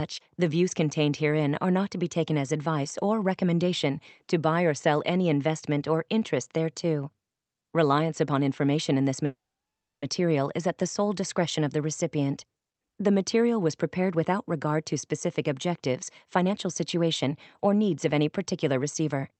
such, the views contained herein are not to be taken as advice or recommendation to buy or sell any investment or interest thereto. Reliance upon information in this material is at the sole discretion of the recipient. The material was prepared without regard to specific objectives, financial situation, or needs of any particular receiver.